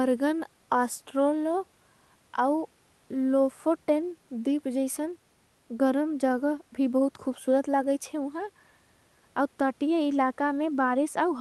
बर्गन अस्ट्रोलो Lofoten. दीप जैसन गरम जगह भी बहुत खुबसूरत लागाईचे। और तटीये इलाका में बारेस और